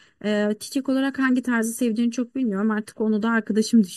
e, çiçek olarak hangi tarzı sevdiğini çok bilmiyorum. Artık onu da arkadaşım